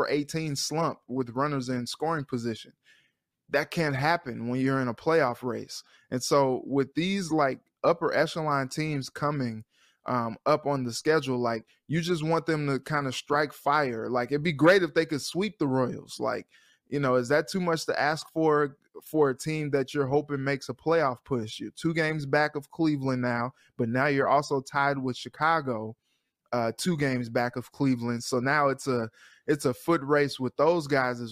18 slump with runners in scoring position. That can't happen when you're in a playoff race. And so with these like upper echelon teams coming um, up on the schedule, like you just want them to kind of strike fire. Like it'd be great if they could sweep the Royals. Like you know, is that too much to ask for for a team that you're hoping makes a playoff push? You're two games back of Cleveland now, but now you're also tied with Chicago, uh, two games back of Cleveland. So now it's a it's a foot race with those guys as